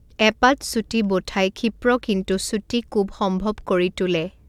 এপাত চুটি ব'ঠাই ক্ষিপ্ৰ কিন্তু চুটি কোব সম্ভৱ কৰি তোলে৷